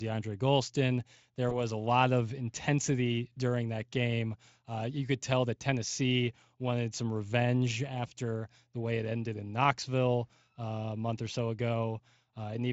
DeAndre Gholston. There was a lot of intensity during that game. Uh, you could tell that Tennessee wanted some revenge after the way it ended in Knoxville uh, a month or so ago. Uh, and